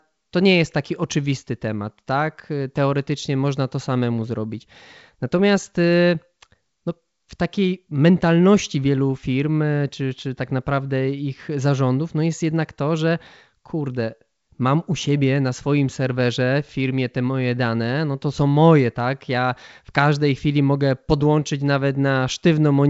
to nie jest taki oczywisty temat, tak? Teoretycznie można to samemu zrobić. Natomiast y, no, w takiej mentalności wielu firm, y, czy, czy tak naprawdę ich zarządów, no jest jednak to, że kurde, mam u siebie na swoim serwerze w firmie te moje dane, no to są moje, tak? Ja w każdej chwili mogę podłączyć nawet na sztywno